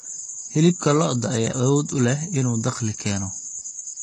Hilibka lo'da ayaa awood u leh inuu dakhli keeno.